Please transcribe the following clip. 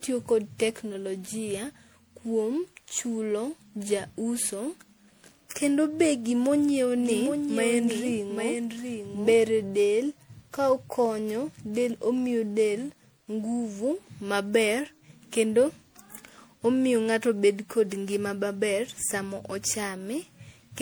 otiyo kod teknolojia kuom chulo jauso, kendo be gima ong'ieo ni ma en ring'o ber e del. Ka okonyo del omiyo del nguvu maber kendo omiyo ng'ato bed kod ngima maber sama ochame.